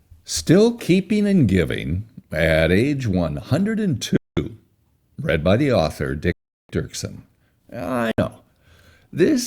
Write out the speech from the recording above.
Still Keeping and Giving at Age 102, read by the author Dick Duerksen. I know, this